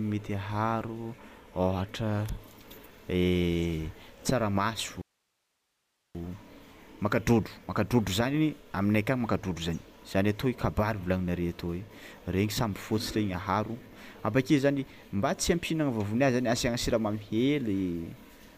mety aharo ôhatra tsaramaso makadrodro makadrodro zany aminay akagny makadrodro zany zany atao hoe kabaro volagninareo etoy i, regny samby fôtsy regny aharo abakeo zany mba tsy hampihinagna vavony azy zany asiagna siramamy hely